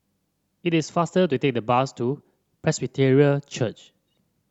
it is faster to take the bus to Presbyterian Church